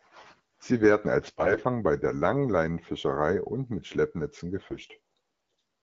Sie werden als Beifang bei der Langleinenfischerei und mit Schleppnetzen gefischt.